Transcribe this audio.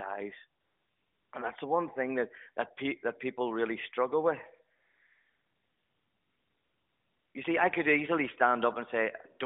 dies. And that's the one thing that, that, pe- that people really struggle with. You see, I could easily stand up and say,